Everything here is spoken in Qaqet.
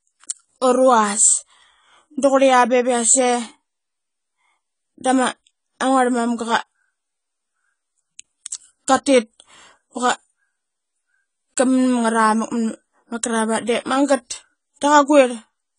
ura vas da qurlia bev iase, da ma ngrl mamga qatit baqa mnam ngat amak mnma kravat diip magat da qa guirl